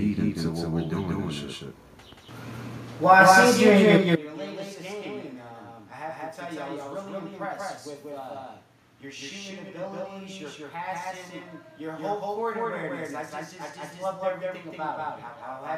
heed into what we're doing and shit. Well, I seen you in your, your latest game, and um, I have to tell you, I was really impressed with uh, your shooting abilities, your passing, your whole court awareness. I just I just loved everything about it. I,